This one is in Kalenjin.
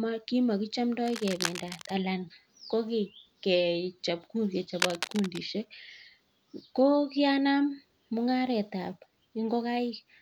kimokichomdoi kebendat anan ko kechobot kundishek. Ko kianam mung'aret ab ngokaik